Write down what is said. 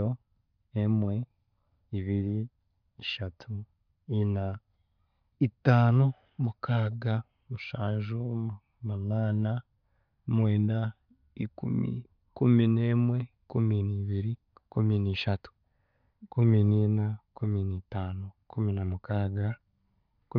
Emwe, Ibiri, Ishatu, Ina, Itaano, Mukaaga, Mushanju, Mu- Munaana, Mwenda, Ikumi, Kumineemwe, Kuminiiibiri, Kuminiishatu, Kuminiina, Kuminiitaano, Kuminamukaaga,